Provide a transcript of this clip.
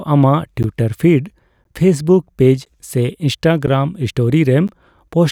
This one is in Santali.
ᱟᱢᱟᱜ ᱴᱩᱭᱴᱟᱨ ᱯᱷᱤᱰ, ᱯᱷᱮᱥᱵᱩᱠ ᱯᱮᱡᱽ ᱥᱮ ᱤᱱᱥᱴᱟᱜᱨᱟᱢ ᱥᱴᱳᱨᱤ ᱨᱮᱢ ᱯᱳᱥᱴ